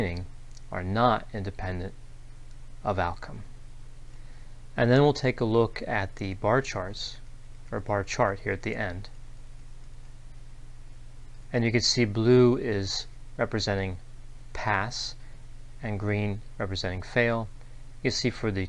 are not independent of outcome. And then we'll take a look at the bar charts, or bar chart here at the end. And you can see blue is representing pass, and green representing fail. You see for the